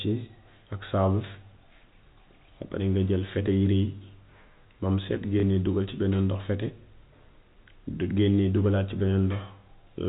ci ak saabu. Après nga jël fete yëre yi bam set génne dugal ci beneen ndox fete, génne dugalaat ci beneen ndox